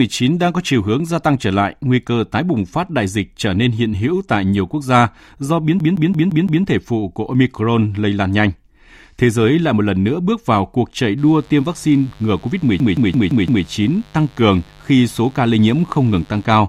COVID-19 đang có chiều hướng gia tăng trở lại, nguy cơ tái bùng phát đại dịch trở nên hiện hữu tại nhiều quốc gia do biến thể phụ của Omicron lây lan nhanh thế giới lại một lần nữa bước vào cuộc chạy đua tiêm vaccine ngừa COVID-19 tăng cường khi số ca lây nhiễm không ngừng tăng cao,